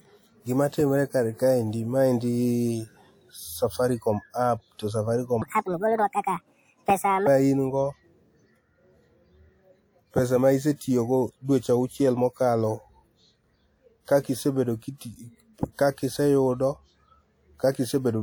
Gima timre kar kaendi ,maendi safarikom app to Safarikom apni golonwa kaka pesa maingo pesa ma isee tiyogo dweche auchiel mokalo, kakiisebedo, kakisee yudo kakisebedo